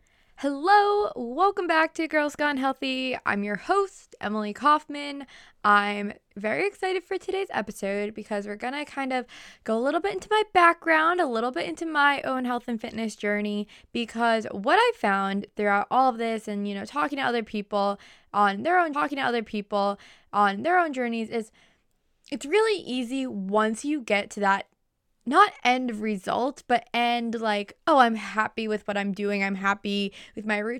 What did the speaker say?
Hello, welcome back to Girls Gone Healthy. I'm your host, Emily Kaufman. I'm very excited for today's episode because we're going to kind of go a little bit into my background, a little bit into my own health and fitness journey because what I found throughout all of this and you know talking to other people on their own journeys is it's really easy once you get to that not end result, but end like, oh, I'm happy with what I'm doing. I'm happy with my